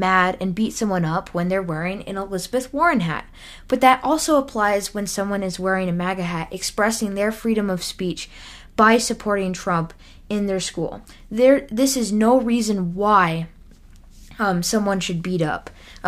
mad and beat someone up when they're wearing an Elizabeth Warren hat. But that also applies when someone is wearing a MAGA hat, expressing their freedom of speech by supporting Trump in their school. There, this is no reason why um, someone should beat up,